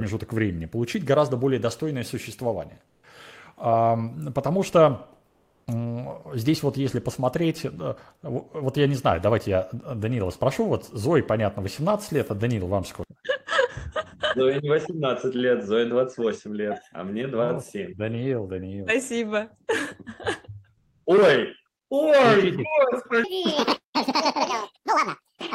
промежуток времени, получить гораздо более достойное существование. Потому что Здесь вот если посмотреть, э, вот я не знаю, давайте я э, Данила спрошу, вот Зои, понятно, 18 лет, а Данил вам сколько? Зои не 18 лет, Зои 28 лет, а мне 27. Даниил, Даниил. Спасибо. Ой, Ой, господи! Ну ладно. А,